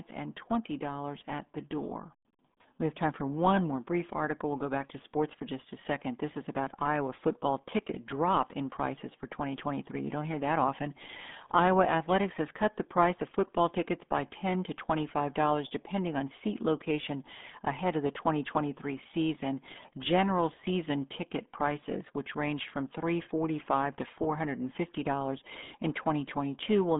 and $20 at the door. We have time for one more brief article. We'll go back to sports for just a second. This is about Iowa football ticket drop in prices for 2023. You don't hear that often. Iowa Athletics has cut the price of football tickets by 10 to $25 depending on seat location ahead of the 2023 season. General season ticket prices, which ranged from 345 to $450 in 2022, will